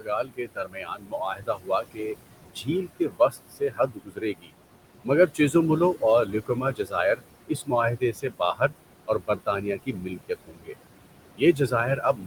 پرتگال کے درمیان معاہدہ ہوا کہ جھیل کے وسط سے حد گزرے گی مگر چیزومولو اور لیکوما جزائر اس معاہدے سے باہر اور برطانیہ کی ملکیت ہوں گے۔ یہ جزائر اب ملاوی